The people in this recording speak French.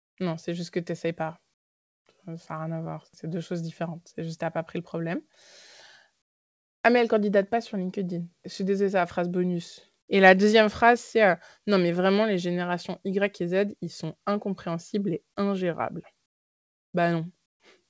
Non, c'est juste que t'essayes pas. Ça n'a rien à voir. C'est deux choses différentes. C'est juste que t'as pas pris le problème. Ah mais elle candidate pas sur LinkedIn. Je suis désolée, c'est la phrase bonus. Et la deuxième phrase, c'est euh, non, mais vraiment, les générations Y et Z, ils sont incompréhensibles et ingérables. Bah non.